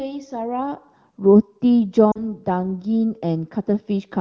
Kueh Syara Roti John Daging and Cuttlefish